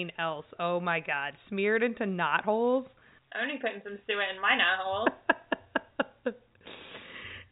else. Oh my God. Smeared into knot holes? I'm only putting some suet in my knot holes.